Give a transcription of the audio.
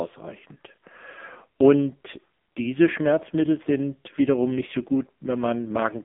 ausreichend. Und diese Schmerzmittel sind wiederum nicht so gut, wenn man